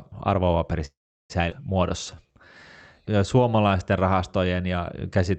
arvopaperisäilytysmuodossa. Ja suomalaisten rahastojen ja